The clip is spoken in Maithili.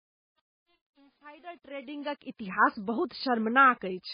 एहि कम्पनीक इनसाइडर ट्रेडिंगक इतिहास बहुत शर्मनाक अछि।